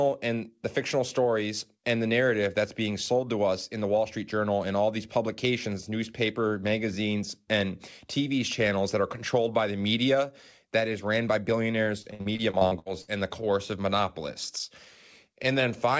and the fictional stories and the narrative that's being sold to us in the Wall Street Journal and all these publications, newspaper, magazines, and TV channels that are controlled by the media that is ran by billionaires and media mongols and the coercive monopolists. And then